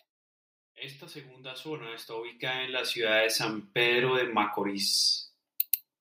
Esta segunda zona está ubicada en la ciudad de San Pedro de Macorís.